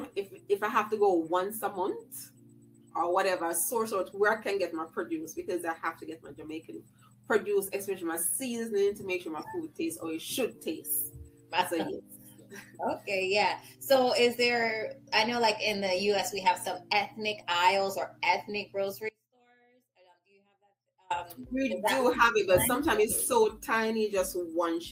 if if I have to go once a month or whatever, source out where I can get my produce because I have to get my Jamaican produce, especially my seasoning to make sure my food tastes or it should taste. yes. okay, yeah. So is there I know like in the US we have some ethnic aisles or ethnic grocery um, We do have it, but sometimes it's so tiny, just one